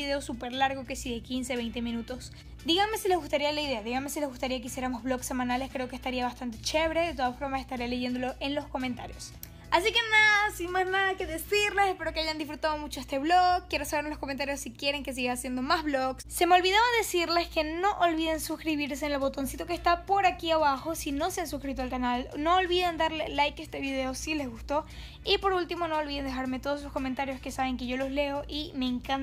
video súper largo, que si de 15, 20 minutos. Díganme si les gustaría la idea, díganme si les gustaría que hiciéramos vlogs semanales, creo que estaría bastante chévere. De todas formas, estaré leyéndolo en los comentarios. Así que nada, sin más nada que decirles, espero que hayan disfrutado mucho este vlog. Quiero saber en los comentarios si quieren que siga haciendo más vlogs. Se me olvidaba decirles que no olviden suscribirse en el botoncito que está por aquí abajo si no se han suscrito al canal. No olviden darle like a este video si les gustó. Y por último, no olviden dejarme todos sus comentarios que saben que yo los leo y me encanta